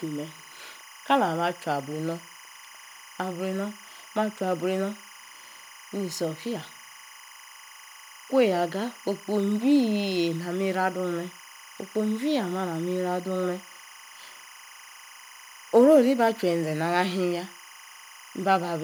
chu mee. ami ma chu abrunor abrunor ma chu abrunor ni sofiya, kweyaga. okpo juii nami ra dun mme okpo juii ameh alami radun mme, oro-ri ibua chuwenȝe na ahinya mibu aba a